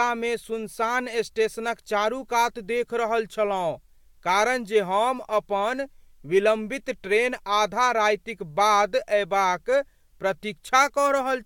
चिन्तामे सुनसान स्टेशनक चारू कात देखि रहल छलहुँ कारण जे हम अपन विलम्बित ट्रेन आधा रातिक बाद अएबाक प्रतीक्षा कऽ रहल